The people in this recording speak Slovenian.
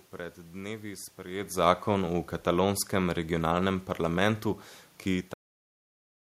pred dnevi sprejet zakon v katalonskem regionalnem parlamentu, ki